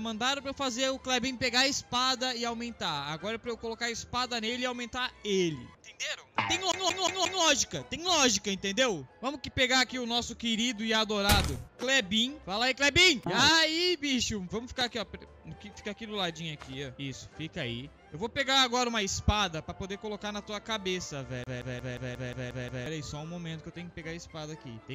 mandaram para fazer o Klebin pegar a espada e aumentar. Agora é para eu colocar a espada nele e aumentar ele entenderam? Tem lógica, tem lógica, entendeu? Vamos que pegar aqui o nosso querido e adorado Klebin. Fala aí, Klebin! Aí, bicho, vamos ficar aqui, ó. Fica aqui do ladinho aqui, ó. Isso, fica aí. Eu vou pegar agora uma espada pra poder colocar na tua cabeça, velho. Pera aí, só um momento que eu tenho que pegar a espada aqui. Tem